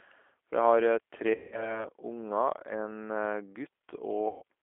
For jeg har tre unger, en gutt og